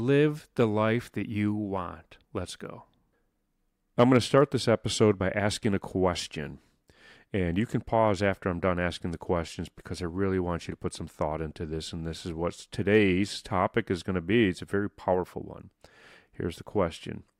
live the life that you want. Let's go. I'm going to start this episode by asking a question. And you can pause after I'm done asking the questions because I really want you to put some thought into this. And this is what today's topic is going to be. It's a very powerful one. Here's the question